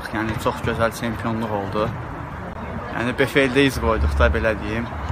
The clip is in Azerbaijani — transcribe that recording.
Yəni çox gözəl çempionluq oldu. Yəni BFL-də iz qoyduq da belə deyim.